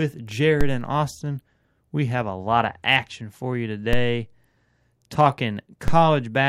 with Jared and Austin. We have a lot of action for you today. Talking college